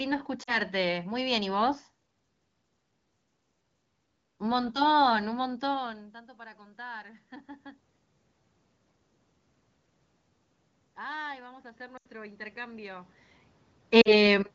lindo escucharte. Muy bien, ¿y vos? Un montón, un montón, tanto para contar. Ay, vamos a hacer nuestro intercambio. Eh,